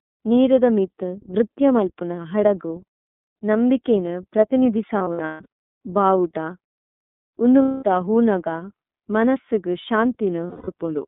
നീരദ മീത്തു രത്യമല്പുന ഹഡഗു, നമ്മികെനു പ്രത്നിധിസാവന ബാവുടാ, ഉന്നു മത്ത ഹൂനഗ മനസ്സിഗു ശാംതിനു കൊര്പുദു।